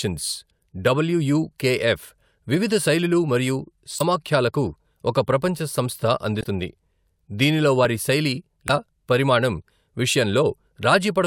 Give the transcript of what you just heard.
W U K F వివిధ శైలులు మరియు సమాఖ్యలకు ఒక ప్రపంచ సంస్థ అందిస్తుంది, దీనిలో వారి శైలి పరిమాణం విషయంలో రాజీపడకుండా